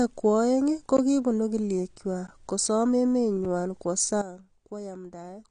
kwaeng kibun okiliek kwaak kosom emennywaa kwa sang kwo yamdaet